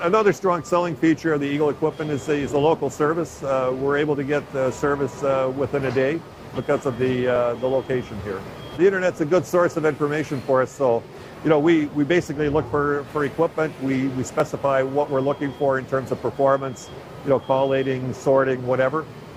Another strong selling feature of the Eagle equipment is the, is the local service. Uh, we're able to get the service uh, within a day because of the uh, the location here. The internet's a good source of information for us. So, you know, we, we basically look for, for equipment. We, we specify what we're looking for in terms of performance, you know, collating, sorting, whatever.